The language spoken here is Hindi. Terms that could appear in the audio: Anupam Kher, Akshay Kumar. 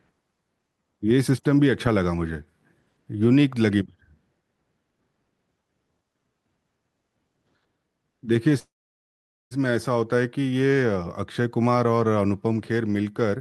ये सिस्टम भी अच्छा लगा मुझे यूनिक लगी देखिए में ऐसा होता है कि ये अ, अक्षय कुमार और अनुपम खेर मिलकर